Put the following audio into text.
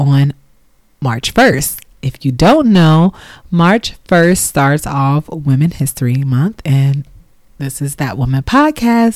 on March 1st? if you don't know, March 1st starts off Women History Month, and this is that woman podcast.